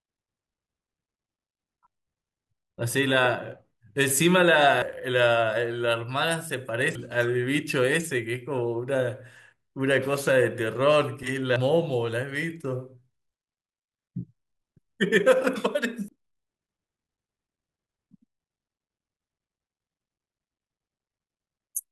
Así la. Encima la, la, la armada se parece al, al bicho ese, que es como una, una cosa de terror, que es la, Momo, ¿la has visto? Parecido.